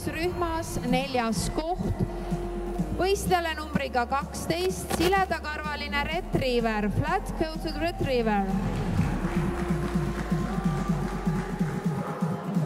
rühmas neljas koht. võistleja numbriga kaksteist, siledakarvaline retriiver, flat coated retriiver